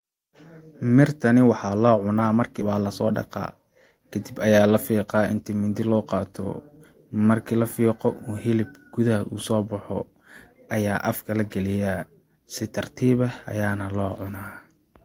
Mirtani waxaa loo cunaa marki waa lasoo dhaqaa kadib ayaa la fiqaa inti mindi loo qaato marki la fiiqo oo hilibka gudaha uu soo baxo ayaa afka la galiyaa si tartiib eh ayaana loo cunaa.